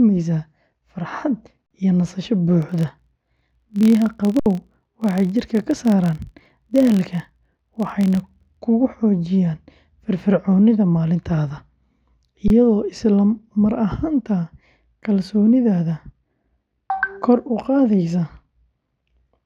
dareemaysaa farxad iyo nasasho buuxda; biyaha qabow waxay jidhka ka saaraan daalka, waxayna kugu xoojiyaan firfircoonida maalintaada, iyadoo isla mar ahaantaana kalsoonidaada kor u qaadaysa;